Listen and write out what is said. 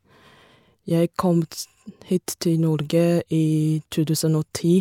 Jeg kom ts hit til Norge i to tusen og ti.